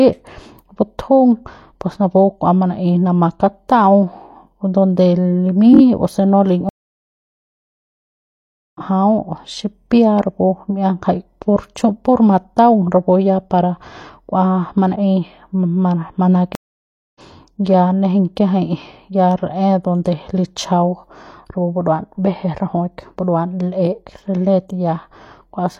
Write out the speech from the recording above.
butjung pus napu kua manaei manama kata'au donde limiñ o si linjiuiñ mjau kua xipia rapu mi'ia ngjai pur chu pur mataung rapu ya para kua manaei ma manake ya nejeiñ ke kiajai ya rae donde lichjau rapu burua mbeje rajuik buruan l'eik re let ya kua se